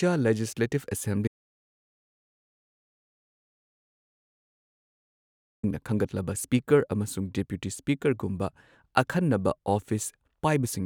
legislative ꯑꯦꯁꯦꯝꯕ꯭ꯂꯤꯗ ꯃꯦꯝꯕꯔꯁꯤꯡꯅ ꯈꯟꯒꯠꯂꯕ speaker ꯑꯃꯁꯨꯡ deputy ꯁ꯭ꯄꯤꯀꯔꯒꯨꯝꯕ ꯑꯈꯟꯅꯕ ꯑꯣꯐꯤꯁ ꯄꯥꯏꯕꯁꯤꯡ